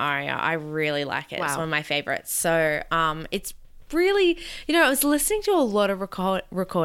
aria. I really like it. Wow. It's one of my favorites. So um, it's really, you know, I was listening to a lot of record-